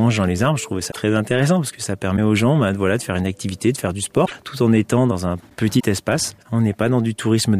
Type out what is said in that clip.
dans les arbres. Je trouvais ça très intéressant parce que ça permet aux gens bah, voilà, de faire une activité, de faire du sport, tout en étant dans un petit espace. On n'est pas dans du tourisme